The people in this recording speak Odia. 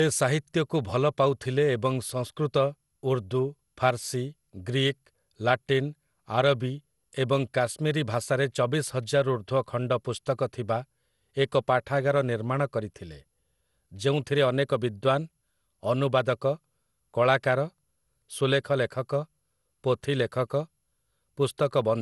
ସାହିତ୍ୟକୁ ଭଲ ପାଉଥିଲେ ଏବଂ Sanskrit, Urdu, Farsi, Greek, Latin, ଆରବୀ ଏବଂ କାଶ୍ମୀରୀ ଭାଷାରେ ଚବିଶ ହଜାରରୁ ଉର୍ଦ୍ଧ୍ୱ ଖଣ୍ଡ ପୁସ୍ତକ ଥିବା ଏକ ପାଠାଗାର ନିର୍ମାଣ କରିଥିଲେ, ଯେଉଁଥିରେ ଅନେକ ବିଦ୍ୱାନ୍, ଅନୁବାଦକ, କଳାକାର, ସୁଲେଖ ଲେଖକ, ପୋଥିଲେଖକ, ପୁସ୍ତକ